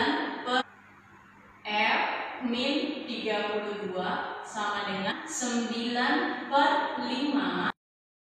per F min 32 sama dengan 9 per 5